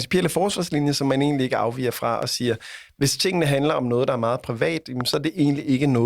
principielle forsvarslinjer, som man egentlig ikke afviger fra og siger, hvis tingene handler om noget, der er meget privat, så er det egentlig ikke noget,